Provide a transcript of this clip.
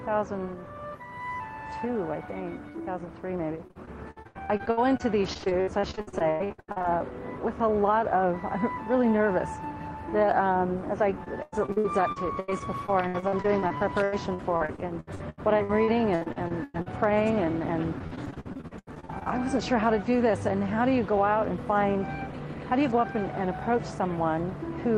2002, I think, 2003 maybe. I go into these shoots, I should say, uh, with a lot of, I'm really nervous that um, as I as it leads up to it, days before, and as I'm doing my preparation for it, and what I'm reading and and, and praying, and and I wasn't sure how to do this, and how do you go out and find how do you go up and, and approach someone who